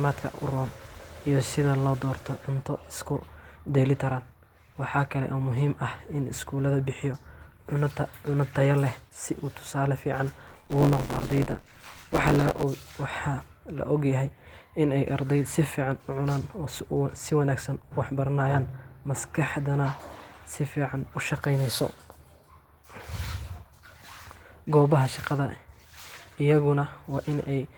caafimaadka u roon, iyo sida loo doorto cunto isku dheelitiran. Waxaa kale oo muhiim ah in iskuulku bixiyo cunno tayo leh, si uu tusaale fiican ugu noqdo ardayda. Waxaa la ogyahay in arday si fiican u cunay uu si wanaagsan wax u baranayo, maskaxdana si fiican u shaqeyneyso. Goobaha shaqada iyaguna waa in ay